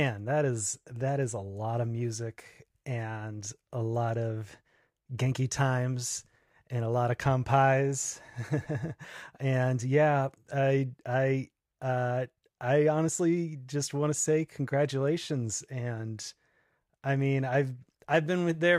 that is that is a lot of music and a lot of Genki times and a lot of compies. and yeah, I I uh I honestly just want to say congratulations and I mean, I've I've been there